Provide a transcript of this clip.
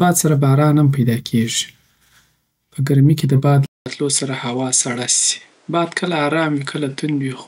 باد سره باران هم پیدا کیږی په ګرمی کی د باد له راتلوسره هوا سړه سی باد کله آرام وی، کله تند، خو